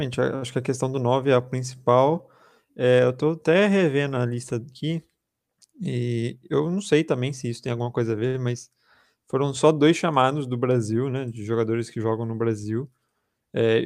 acho que a questão do 9 é a principal. É, eu estou até revendo a lista aqui. E eu não sei também se isso tem alguma coisa a ver, mas foram só dois chamados do Brasil, né? De jogadores que jogam no Brasil. É,